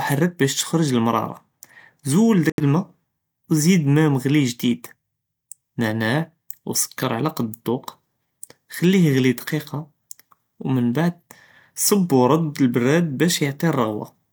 וחרּכּ באש תְכרג למראְרה، זול דכּ אלמא، זיד מא מְעְ׳לי גְדִיד، נַעְנַאע וְסכּר עלא קד דוק, כלִיהום יגְלו דקִיקה، ומנבּעד צבּ ורד פלאבּראד בא יעטי אלרעְ׳בּה،